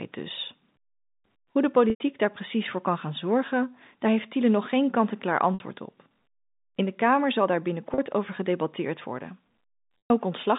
dus. Hoe de politiek daar precies voor kan gaan zorgen, daar heeft Tiele nog geen kant-en-klaar antwoord op. In de Kamer zal daar binnenkort over gedebatteerd worden. Ook